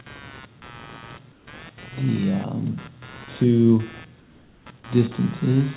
the um, two distances.